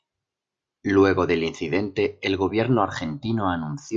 Luego del incidente, el gobierno argentino anunció